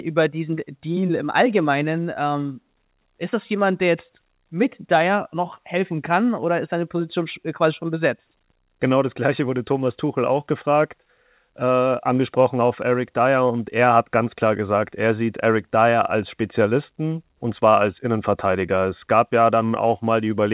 über diesen Deal im Allgemeinen, ähm, ist das jemand, der jetzt mit Dyer noch helfen kann oder ist seine Position äh, quasi schon besetzt? Genau das gleiche wurde Thomas Tuchel auch gefragt äh, angesprochen auf Eric Dyer und er hat ganz klar gesagt, er sieht Eric Dyer als Spezialisten und zwar als Innenverteidiger. Es gab ja dann auch mal die